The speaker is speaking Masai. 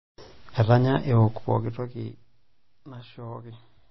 Etanya ewok pooki toki naishooki.